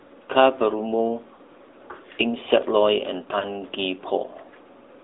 Ka Perumal Eng Siak Loy and Tan Gee Paw